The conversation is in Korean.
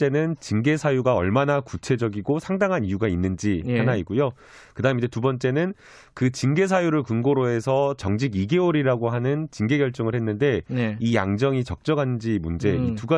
번째는 징계 사유가 얼마나 구체적이고 상당한 이유가 있는지 예. 하나이고요. 그다음 에 이제 두 번째는 그 징계 사유를 근거로 해서 정직 2개월이라고 하는 징계 결정을 했는데 네. 이 양정이 적절한지 문제 음. 이두